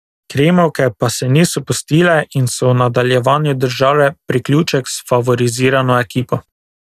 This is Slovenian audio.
Krimovke pa se niso pustile in so v nadaljevanju držale priključek s favorizirano ekipo.